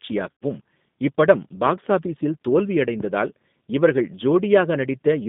முயற்சியாகவும், இப்படம் பாக்ஸ் ஆஃபிஸில் தோல்வியடைந்ததால் இவர்கள் ஜோடியாக நடித்த